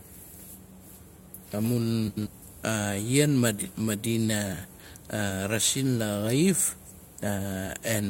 ian madina, rasin la xaif